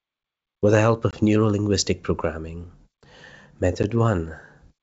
with the help of neuro linguistic programming. Method 1